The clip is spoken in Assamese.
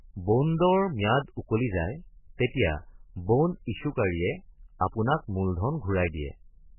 বণ্ডৰ ম্যাদ উকলি যায়, তেতিয়া বণ্ড ইছ্যুকাৰীয়ে আপোনাক মূলধন ঘূৰাই দিয়ে।